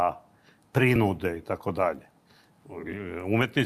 prinude i tako dalje. Umetnici